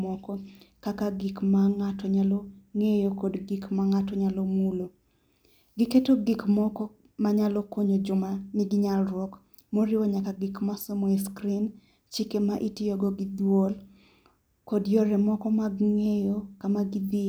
moko kaka gik ma ng'ato nyalo ng'eyo kod gik ma ng'ato nyalo mulo. Giketo gik moko manyalo konyo joma nigi nyalo moriwo nyakla gik misomo e screen, chike ma itiyogo gi duol kod yore moko mag ng'eyo kama gidhiye.